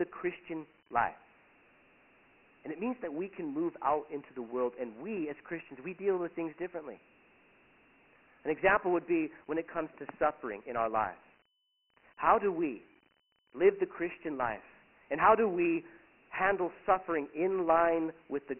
Christian life. And it means that we can move out into the world, and we as Christians, we deal with things differently. An example would be when it comes to suffering in our lives. How do we live the Christian life? And how do we handle suffering in line with the